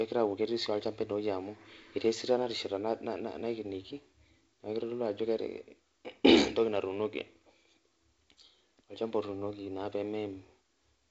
ketii sii olchamba ene amu etii enaikenieki niaku itodolu entoki natuunoki olchamba otuunoki naa pee meeim